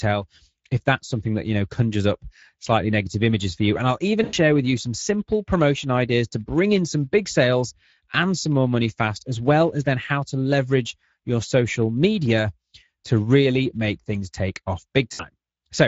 retail if that's something that you know conjures up slightly negative images for you and I'll even share with you some simple promotion ideas to bring in some big sales and some more money fast as well as then how to leverage your social media to really make things take off big So,